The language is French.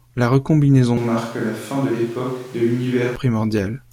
la recombinaison marque la fin de l'époque de l'univers primordial.